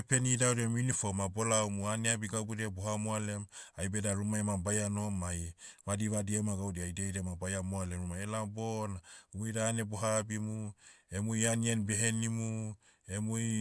bohepeni idaudiam uniform ma bolaomu ane abi gabudia boha moalem, aibeda rumai ma baia nohom ai, vadivadi ema gaudia ai diaida ma baia moale rumai elaom bona, muida ane boha abimu, emui anian behenimu, emui